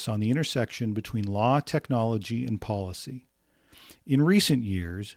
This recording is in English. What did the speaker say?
on the intersection between law, technology, and policy. In recent years,